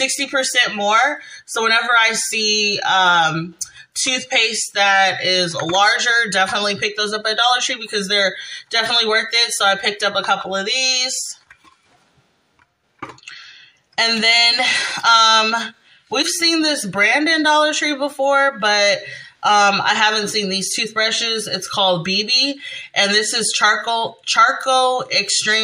60% more. So whenever I see um, toothpaste that is larger, definitely pick those up at Dollar Tree because they're definitely worth it. So I picked up a couple of these. And then um, we've seen this brand in Dollar Tree before, but um, I haven't seen these toothbrushes. It's called BB, and this is charcoal charcoal extreme